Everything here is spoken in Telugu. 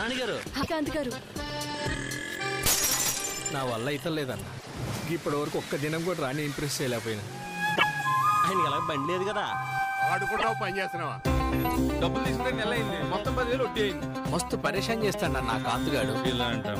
రాణి గారు కాంతి గారు నా వల్ల ఇతలేదన్న ఇప్పటి వరకు ఒక్క దినం కూడా రాణి ఇంప్రెస్ చేయలేకపోయినా ఆయన ఎలా బండి లేదు కదా ఆడుకున్నావు పని చేస్తున్నావా డబ్బులు తీసుకుని నెల అయింది మొత్తం పదివేలు వడ్డీ అయింది మస్తు పరేషాన్ చేస్తాడు నా కాంతుగాడు ఇలాంటి